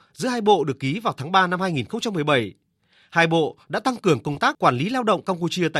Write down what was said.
giữa hai bộ được ký vào tháng 3 năm 2017. Hai bộ đã tăng cường công tác quản lý lao động Campuchia tại